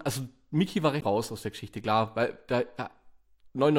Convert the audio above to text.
also Mickey war recht raus aus der Geschichte, klar, weil da, da 99